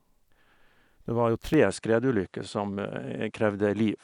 Det var jo tre skredulykker som krevde liv.